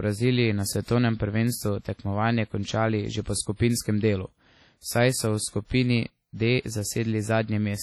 Braziliji na svetovnem prvenstvu tekmovanje končali že po skupinskem delu, saj so v skupini D zasedli zadnje